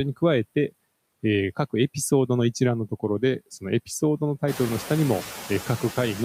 れに加えて、えー、各エピソードの一覧のところで、そのエピソードのタイトルの下にも、えー、各回